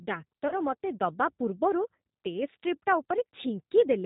ଡାକ୍ତର ମତେ ଦବା ପୂର୍ବରୁ ଟେଷ୍ଟ ଷ୍ଟ୍ରିପ୍‌ଟା ଉପରେ ଛିଙ୍କିଦେଲେ ।